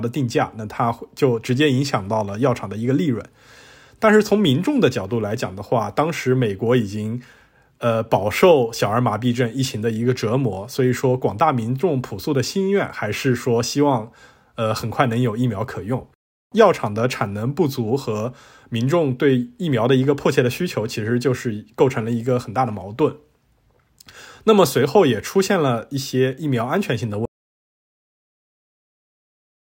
的定价，那它就直接影响到了药厂的一个利润。但是从民众的角度来讲的话，当时美国已经，呃饱受小儿麻痹症疫情的一个折磨，所以说广大民众朴素的心愿还是说希望，呃很快能有疫苗可用。药厂的产能不足和民众对疫苗的一个迫切的需求，其实就是构成了一个很大的矛盾。那么随后也出现了一些疫苗安全性的问